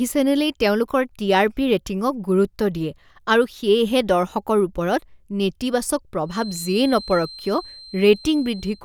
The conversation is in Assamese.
চেনেলেই তেওঁলোকৰ টি আৰ পি ৰেটিঙক গুৰুত্ব দিয়ে আৰু সেয়েহে দৰ্শকৰ ওপৰত নেতিবাচক প্ৰভাৱ যিয়েই নপৰক কিয় ৰেটিং বৃদ্ধি